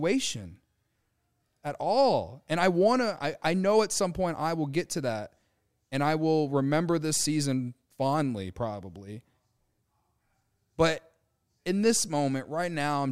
situation at all and i want to I, I know at some point i will get to that and i will remember this season fondly probably but in this moment right now i'm